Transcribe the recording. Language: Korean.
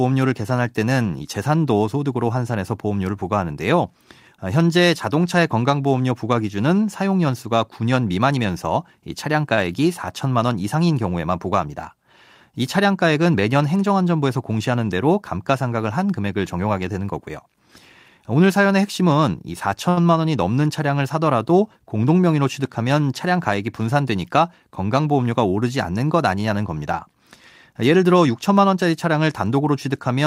보험료를 계산할 때는 이 재산도 소득으로 환산해서 보험료를 부과하는데요. 아, 현재 자동차의 건강보험료 부과 기준은 사용 연수가 9년 미만이면서 이 차량가액이 4천만 원 이상인 경우에만 부과합니다. 이 차량가액은 매년 행정안전부에서 공시하는 대로 감가상각을 한 금액을 적용하게 되는 거고요. 오늘 사연의 핵심은 이 4천만 원이 넘는 차량을 사더라도 공동 명의로 취득하면 차량 가액이 분산되니까 건강보험료가 오르지 않는 것 아니냐는 겁니다. 예를 들어 6천만 원짜리 차량을 단독으로 취득하면